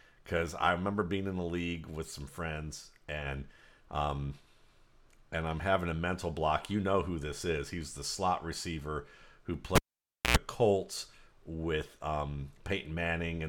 because I remember being in the league with some friends and um, and I'm having a mental block. You know who this is? He's the slot receiver who played Colts with um, Peyton Manning,